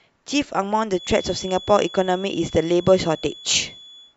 chief among the threats to Singapore's economy is the labour shortage